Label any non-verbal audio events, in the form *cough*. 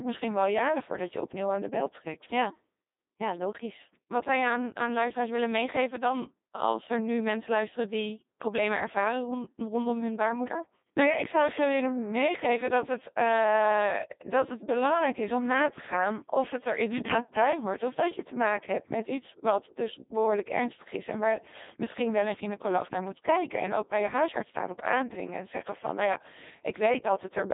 misschien wel jaren voordat je opnieuw aan de bel trekt. Ja, ja logisch. Wat zou je aan, aan luisteraars willen meegeven dan als er nu mensen luisteren die problemen ervaren rondom hun baarmoeder? Nou ja, ik zou ze willen meegeven dat het, eh, dat het belangrijk is om na te gaan of het er *laughs* inderdaad bij hoort. Of dat je te maken hebt met iets wat dus behoorlijk ernstig is. En waar misschien wel een gynaecoloog naar moet kijken. En ook bij je huisarts daarop aandringen. En zeggen van, nou ja, ik weet dat het erbij